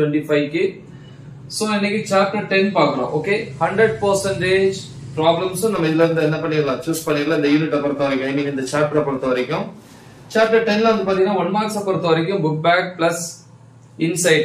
twenty ஃபைவ்க்கு so இன்னைக்கு chapter ten பார்க்குறோம் ஓகே ஹண்ட்ரட் பர்சன்டேஜ் ப்ராப்ளம்ஸும் நம்ம இதுல இருந்து என்ன பண்ணிடலாம் சூஸ் பண்ணிடலாம் இந்த யூனிட்டை பொறுத்த வரைக்கும் ஐ மீன் இந்த சாப்டரை பொறுத்த வரைக்கும் சாப்டர் டென்ல வந்து பாத்தீங்கன்னா ஒன் மார்க்ஸை பொறுத்த வரைக்கும் புக் பேக் பிளஸ் இன்சைட்